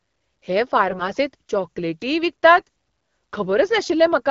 हे फार्मासींत चॉकलेटीय विकतात? खबरच नाशिल्लें म्हाका!